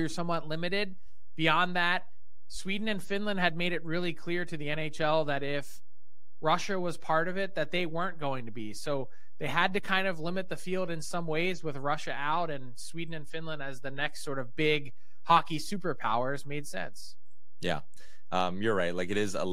you're somewhat limited. Beyond that, Sweden and Finland had made it really clear to the NHL that if Russia was part of it that they weren't going to be. So they had to kind of limit the field in some ways with Russia out and Sweden and Finland as the next sort of big hockey superpowers made sense. Yeah. Um, you're right. Like it is a